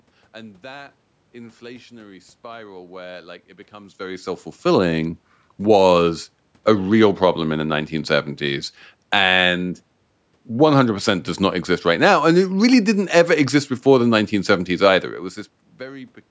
And that inflationary spiral where like it becomes very self-fulfilling was a real problem in the 1970s and 100% does not exist right now and it really didn't ever exist before the 1970s either it was this very